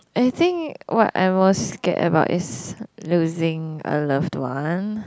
I think what I was scared about is losing a loved one